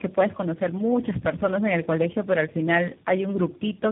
que puedes conocer muchas personas en el colegio, pero al final hay un grupito